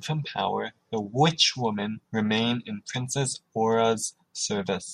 from power, the Witch-Women remain in Princess Aura's service.